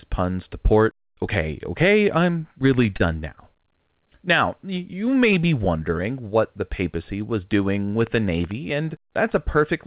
puns to port. Okay, okay, I'm really done now. Now, you may be wondering what the papacy was doing with the Navy, and that's a perfectly